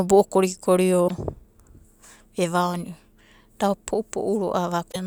nobo'o kori'kori, geva'ono'u da'o pou'pou roava